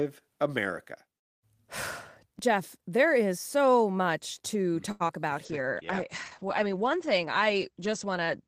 America. Jeff, there is so much to talk about here. yeah. I, well, I mean, one thing I just want to